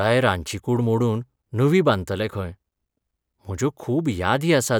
रांदची कूड मोडून नवी बांदतले खंय. म्हज्यो खूब यादी आसात